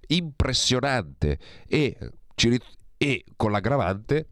impressionante e, e con l'aggravante